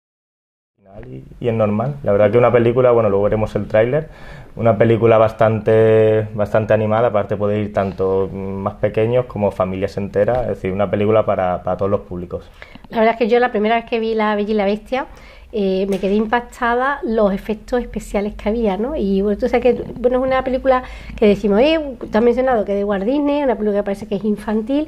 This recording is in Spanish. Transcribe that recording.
en versión original y, en normal. La verdad que una película, bueno, luego veremos el tráiler, una película bastante, bastante animada, aparte puede ir tanto más pequeños como familias enteras, es decir, una película para, para todos los públicos. La verdad es que yo la primera vez que vi La Bella y la Bestia, eh, me quedé impactada los efectos especiales que había, ¿no? Y bueno, tú sabes que bueno, es una película que decimos, eh, tú has mencionado que de Walt Disney, una película que parece que es infantil,